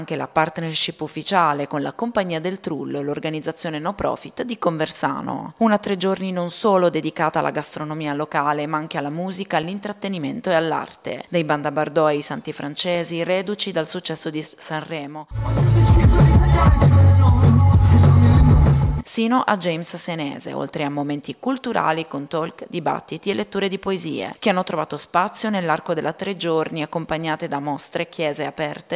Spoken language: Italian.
anche la partnership ufficiale con la Compagnia del Trullo, l'organizzazione no profit di Conversano. Una tre giorni non solo dedicata alla gastronomia locale, ma anche alla musica, all'intrattenimento e all'arte. Dai ai Santi Francesi, reduci dal successo di Sanremo sino a James Senese, oltre a momenti culturali con talk, dibattiti e letture di poesie, che hanno trovato spazio nell'arco della tre giorni accompagnate da mostre, chiese aperte,